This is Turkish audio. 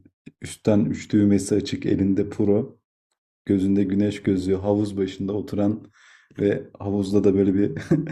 üstten üç düğmesi açık elinde puro gözünde güneş gözlüğü havuz başında oturan ve havuzda da böyle bir